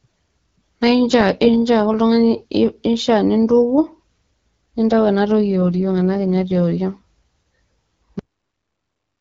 naa keishiaa oltung'ani nintuku nintayu enatoki ee oriong', ena kinyati ee oriong'